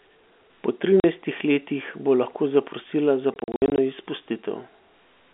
Po trinajstih letih bo lahko zaprosila za pogojno izpustitev.